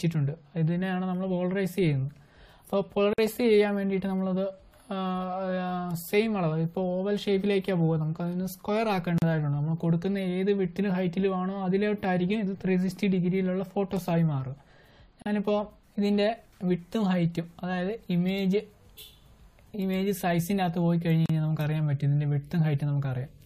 വെച്ചിട്ടുണ്ട് ഇതിനെയാണ് നമ്മൾ പോളറൈസ് ചെയ്യുന്നത് അപ്പോൾ പോളറൈസ് ചെയ്യാൻ വേണ്ടിയിട്ട് നമ്മളത് സെയിം അളവ് ഇപ്പോൾ ഓവൽ ഷേപ്പിലേക്കാണ് പോകുക നമുക്ക് അതിന് സ്ക്വയർ ആക്കേണ്ടതായിട്ടുണ്ട് നമ്മൾ കൊടുക്കുന്ന ഏത് വിട്ടിലും ഹൈറ്റിലും ആണോ അതിലോട്ടായിരിക്കും ഇത് ത്രീ സിക്സ്റ്റി ഡിഗ്രിയിലുള്ള ഫോട്ടോസായി മാറുക ഞാനിപ്പോൾ ഇതിൻ്റെ വിട്ടും ഹൈറ്റും അതായത് ഇമേജ് ഇമേജ് സൈസിൻ്റെ അകത്ത് പോയി കഴിഞ്ഞ് കഴിഞ്ഞാൽ നമുക്കറിയാൻ പറ്റും ഇതിൻ്റെ വിട്ടും ഹൈറ്റും നമുക്കറിയാം